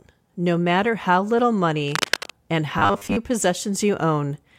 No matter how little money and how few possessions you own,